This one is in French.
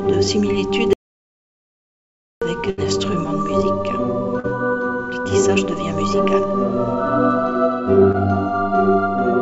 similitude avec un instrument de musique. Le tissage devient musical.